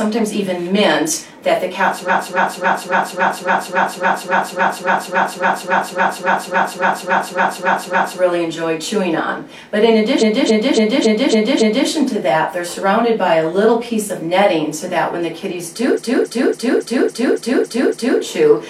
sometimes even mint that the cats really enjoy chewing on. But in addition to that, they're surrounded by a little piece of netting so that when the kitties do chew,